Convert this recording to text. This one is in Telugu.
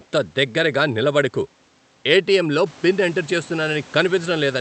అంత దగ్గరగా నిలబడకు! ఎటిఎంలో పిన్ ఎంటర్ చేస్తున్నానని కనిపించడం లేదా